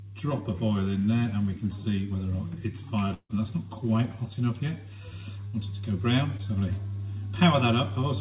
drop of oil in there and we can see whether or not it's fired And that's not quite hot enough yet. I want it to go brown, so I'm going to power that up. I've also